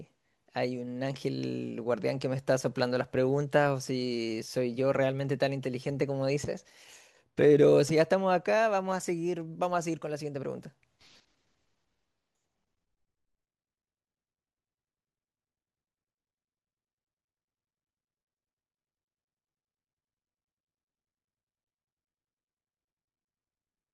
hay un ángel guardián que me está soplando las preguntas o si soy yo realmente tan inteligente como dices, pero si ya estamos acá, vamos a seguir, vamos a seguir con la siguiente pregunta.